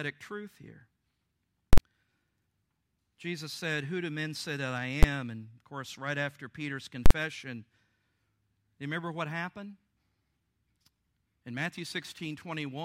truth here. Jesus said, Who do men say that I am? And of course, right after Peter's confession, you remember what happened? In Matthew 16 21,